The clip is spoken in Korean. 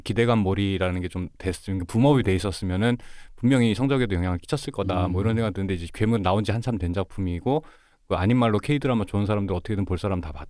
기대감 몰이라는 게 좀 됐으면 붐업이 돼 있었으면은 분명히 성적에도 영향을 끼쳤을 거다. 뭐 음. 뭐 이런 생각 드는데 이제 괴물 나온 지 한참 된 작품이고 그 아닌 말로 K 드라마 좋은 사람들 어떻게든 볼 사람 다